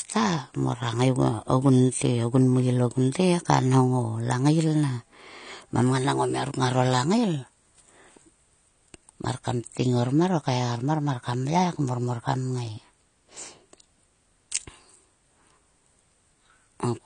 ta mora ngaiguo, ngaigunte. Ogun meil, ogunte ka nhongo langgail na. Mamnganang o mia ruk ngaro langail. Mar kam tting ormar o kaiharmar kam ngai. Nang